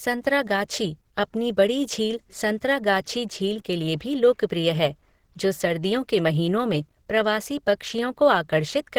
संतरागाछी अपनी बड़ी झील संतरागाछी झील के लिए भी लोकप्रिय है, जो सर्दियों के महीनों में प्रवासी पक्षियों को आकर्षित